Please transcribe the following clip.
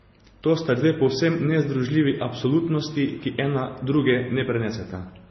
To sta dve povsem nezdružljivi absolutnosti, ki ena druge ne preneseta.